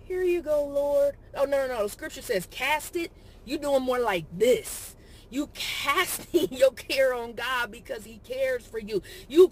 here you go, Lord? Oh, no, no, no. Scripture says, cast it. you doing more like this. You casting your care on God because he cares for you. You